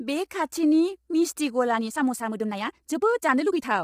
बे खाथिनि मिस्टि गलानि साम'सा मोदोमनाया जोबोद जानो लुगैथाव।